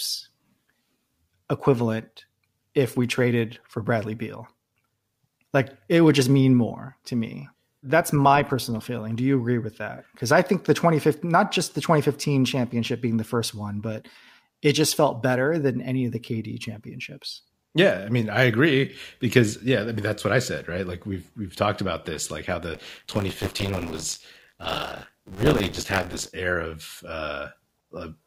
equivalent if we traded for Bradley Beal. Like it would just mean more to me. That's my personal feeling. Do you agree with that? Because I think the 2015, not just the 2015 championship being the first one, but it just felt better than any of the KD championships. Yeah, I mean, I agree because yeah, I mean that's what I said, right? Like we've we've talked about this, like how the 2015 one was uh, really just had this air of, uh, of